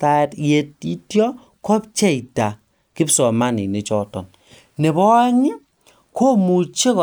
yeityo kopcheita kipsomaninik choton nebo aeng ii komuche